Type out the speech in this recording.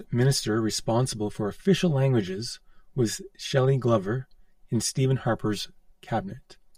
Minister responsible for Official Languages was Shelly Glover in Stephen Harper's Cabinet.